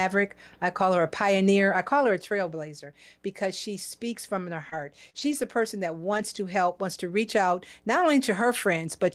maverick. I call her a pioneer. I call her a trailblazer because she speaks from her heart. She's a person that wants to help, wants to reach out not only to her friends, but